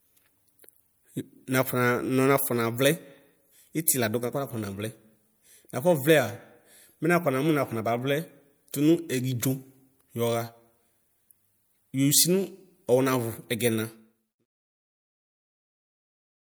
Naƒɔ nɔnaƒɔna vlɛ iti laduka ku nafonavlɛ. Nafɔvlɛa mɛ nakɔ namu nafɔ navablɛ tunu ɛgidzoyɔɣa. Yoesinu ɔɣunavu ɛgɛna munafɔ yawla miili lafa mɛ